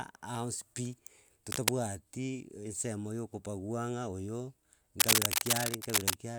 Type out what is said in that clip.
aonsi pi totabwati eensemo ya kobagua ng'a oyo nkabira kia are nkabira ki are,